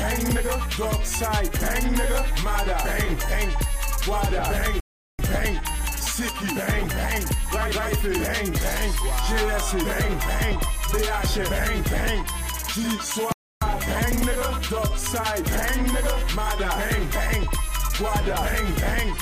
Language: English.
bang, nigga. Dog side, bang, nigga. Mada, bang, bang. Wada, bang, bang. Siiky, bang, bang. Right, right, bang, bang. JSC, bang, bang. DH, bang, bang. G swag, bang, nigga. Dog side, bang, nigga. Mada, bang, bang. Wada, bang, bang.